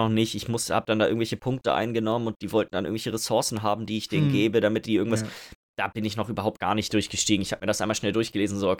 noch nicht, ich habe dann da irgendwelche Punkte eingenommen und die wollten dann irgendwelche Ressourcen haben, die ich denen mhm. gebe, damit die irgendwas ja da bin ich noch überhaupt gar nicht durchgestiegen. Ich habe mir das einmal schnell durchgelesen, so,